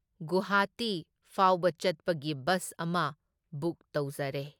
ꯒꯨꯍꯥꯇꯤ ꯐꯥꯎꯕ ꯆꯠꯄꯒꯤ ꯕꯁ ꯑꯃ ꯕꯨꯛ ꯇꯧꯖꯔꯦ꯫